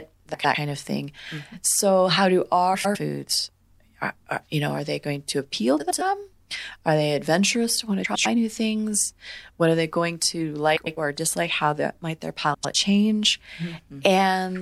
that kind of thing. Mm-hmm. So how do our foods are, are, you know, are they going to appeal to them? Are they adventurous to want to try new things? What are they going to like or dislike? How that might their palate change? Mm-hmm. And